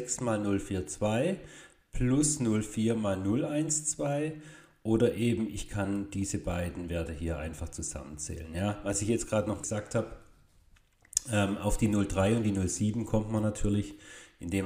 mal 042 plus 04 mal 012 oder eben, ich kann diese beiden Werte hier einfach zusammenzählen. Ja? Was ich jetzt gerade noch gesagt habe, ähm, auf die 0,3 und die 0,7 kommt man natürlich, indem